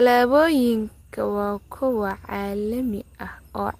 Alaabooyinkan waa kuwo caalami ah oo